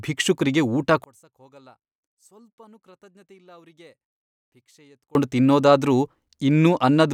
ಭಿಕ್ಷುಕ್ರಿಗೆ ಊಟ ಕೊಡ್ಸಕ್ ಹೋಗಲ್ಲ, ಸ್ವಲ್ಪನೂ ಕೃತಜ್ಞತೆ ಇಲ್ಲ ಅವ್ರಿಗೆ, ಭಿಕ್ಷೆ ಎತ್ಕೊಂಡ್ ತಿನ್ನೋದಾದ್ರೂ ಇನ್ನೂ ಅನ್ನದ್